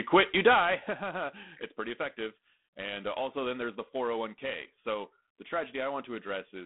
you quit, you die. it's pretty effective. And also, then there's the 401k. So the tragedy I want to address